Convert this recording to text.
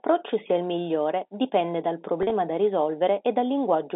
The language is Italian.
approccio sia il migliore dipende dal problema da risolvere e dal linguaggio